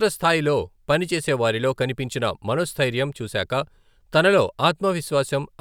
క్షేత్రస్థాయిలో పనిచేసే వారిలో కనిపించిన మనోస్ఠైర్యం చూశాక తనలో ఆత్మవిశ్వాసం